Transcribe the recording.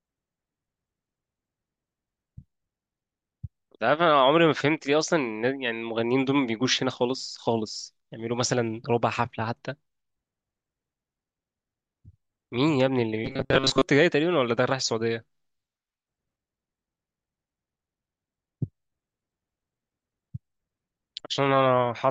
انت عارف انا عمري ما فهمت ليه اصلا إن- يعني المغنيين دول ما بيجوش هنا خالص خالص يعملوا مثلا ربع حفله حتى مين يا ابني اللي بيجي ترافيس سكوت جاي تقريبا ولا ده رايح السعوديه عشان انا حصل